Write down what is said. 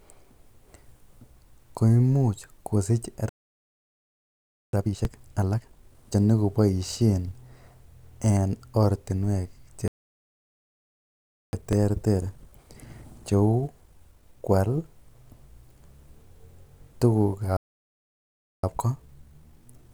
koimuch kosich rabishek alak chenyokoboishen en ortnwek cheterter cheu kwaal tukukab koot